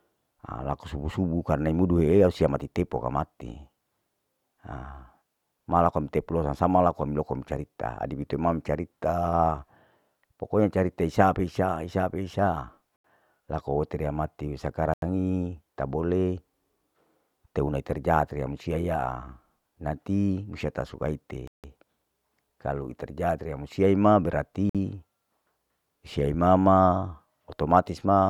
Alaku subu subu karna imudu hiea sia mati tepo au mati, hamalakum miteplo sama sama laku ami loko mi carta adipito ma micarita, pokonya carita isa pei isaa, isaa pei isaa, laku eteria mati sakarangi tabole teuna iter jate riya musia iya, nanti musia ta suka ite, kalu iterjate riya musia ima berarti sia imama otomatis ma